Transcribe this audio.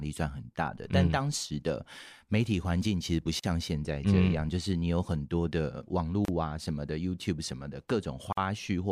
力算很大的。但当时的媒体环境其实不像现在这样，就是你有很多的网路啊什么的，YouTube 什么的各种花絮或